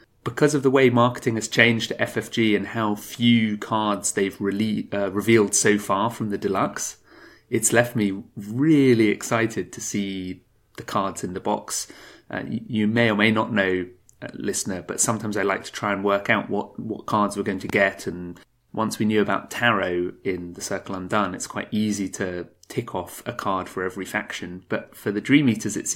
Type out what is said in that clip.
because of the way marketing has changed at FFG and how few cards they've uh, revealed so far from the deluxe, it's left me really excited to see the cards in the box. Uh, you may or may not know, uh, listener, but sometimes I like to try and work out what, what cards we're going to get and once we knew about tarot in the Circle Undone, it's quite easy to tick off a card for every faction. But for the Dream Eaters, it